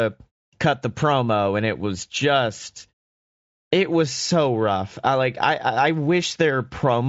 cut the promo and it was just it was so rough. I like I I wish their promos